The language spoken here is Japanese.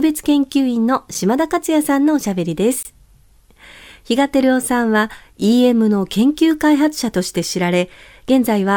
別研究員の島田克也さんのおしゃべりです比嘉照夫さんは EM の研究開発者として知られ現在は